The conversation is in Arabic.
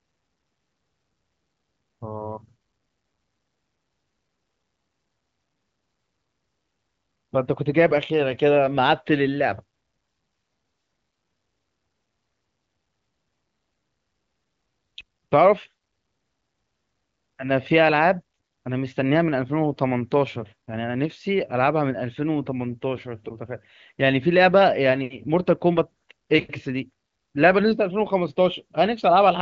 اه فانت كنت جايب اخيرا كده معدل اللعبه تعرف انا في العاب انا مستنيها من 2018 يعني انا نفسي العبها من 2018 انت متخيل يعني في لعبه يعني مورتال كومبات اكس دي لعبه نزلت 2015 انا نفسي العبها